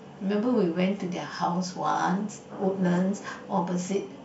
remember we went to their house once Woodlands opposite